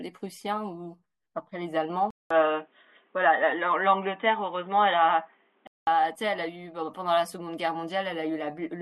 les Prussiens après les Allemands, bah, voilà, la- la- l'Angleterre, heureusement, elle a, elle a, tu sais, elle a eu bah, pendant la Seconde Guerre mondiale, elle a eu la, bl- le